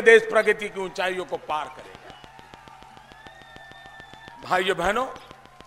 देश प्रगति की ऊंचाइयों को पार करे भाइयों बहनों